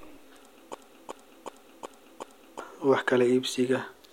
wax kala iibsiga.